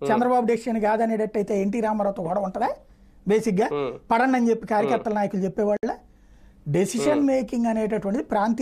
Chandrababu decision కాదనేటట్టయితే NT రామారావుతో గొడవ ఉంటుందా బేసిక్గా పడండి అని చెప్పి కార్యకర్తల నాయకులు చెప్పేవాళ్ళ డెసిషన్ మేకింగ్ అనేటటువంటిది ప్రాంతీయ